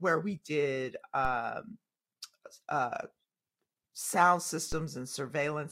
where we did um, uh, sound systems and surveillance